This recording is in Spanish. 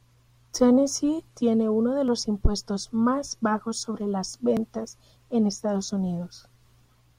Tennessee tiene uno de los impuestos más bajos sobre las ventas en Estados Unidos.